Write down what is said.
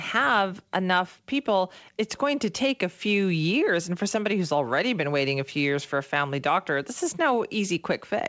have enough people? It's going to take a few years, and for somebody who's already been waiting a few years for a family doctor, this is no easy quick